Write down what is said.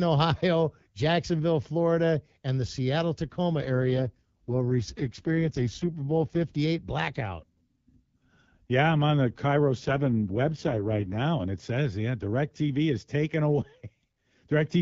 Ohio, Jacksonville, Florida, and the Seattle Tacoma area will re- experience a Super Bowl 58 blackout. Yeah, I'm on the KIRO 7 website right now, and it says, yeah, DirecTV is taken away. DirecTV